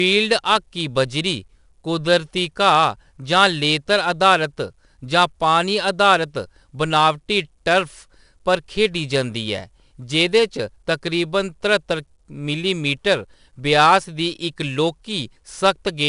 field hockey बजरी, कुदरती घाऽ, जां लेतर अधारत जां पानी अधारत बनावटी टर्फ पर खेढी जंदी ऐ, जेह्‌दे च तकरीबन तरहत्तर मिलीमीटर व्यास दी इक लौह्‌‌‌की, सख्त